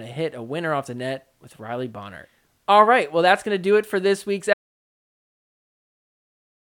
to hit a winner off the net with Riley Bonner. All right, well, that's going to do it for this week's haven't